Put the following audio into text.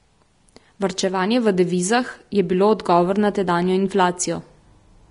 Varčevanje v devizah je bilo odgovor na tedanjo inflacijo.